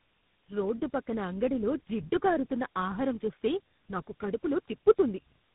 Road పక్కన అంగడిలో జిడ్డు కారుతున్న ఆహారం చూస్తే నాకు కడుపులో తిప్పుతుంది.